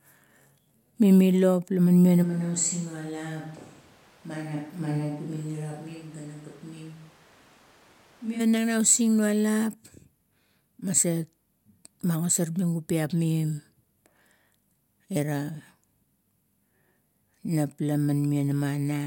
mimi lop laman monama na usingnualap ma, mamagiming inap mim ga nagap mim, mionang na usingnualap maset magosar ming ubiap mim, ira nap la man mionama ana